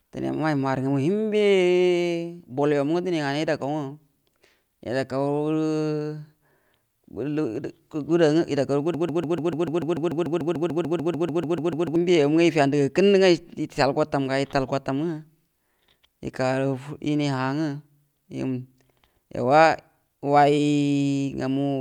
dənay həm way mahar ngamu həmbe bol yo mu dənay nganal yəda kau ngwərə guda ngwə yədakau rə guda hiembe yu mungə yə fiyanə rə gəakənnə ngwə, yəcəal gwatam, ga yətal gwatam ngwə yəka gərə yieni ha hgwə, yauwa wai ngamu